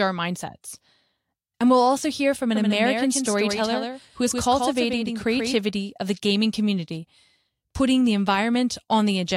our mindsets. And we'll also hear from an American storyteller who is cultivating the creativity of the gaming community, putting the environment on the